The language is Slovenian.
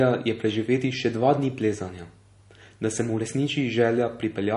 je preživeti še dva dni plezanja, da se mu uresniči želja pripeljati